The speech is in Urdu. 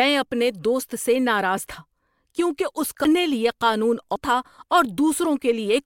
میں اپنے دوست سے ناراض تھا کیونکہ اس کا اپنے لیے قانون تھا اور دوسروں کے لیے